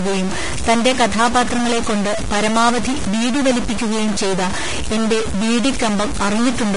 തൻറെ കഥാപാത്രങ്ങളെക്കൊണ്ട് പരമാവധി ബീഡി വലിപ്പിക്കുകയും ചെയ്ത എന്റെ ബീഡി കമ്പം അറിഞ്ഞിട്ടുണ്ടോ